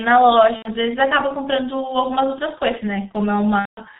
na loja. Às vezes acaba comprando algumas outras coisas, né? Como é uma,